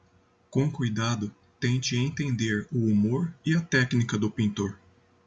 Com cuidado, tente entender o humor e a técnica do pintor